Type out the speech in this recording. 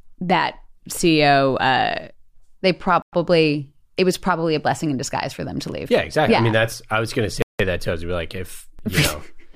That CEO, uh, they probably it was probably a blessing in disguise for them to leave. Yeah, exactly. Yeah. I mean, that's I was going to say that too. I was like, if you know,